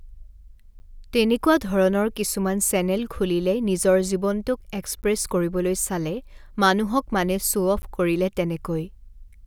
তেনেকুৱা ধৰণৰ কিছুমান চেনেল খুলিলে নিজৰ জীৱনটোক এক্সপ্ৰেছ কৰিবলৈ চালে মানুহক মানে শ্ব'অফ কৰিলে তেনেকৈ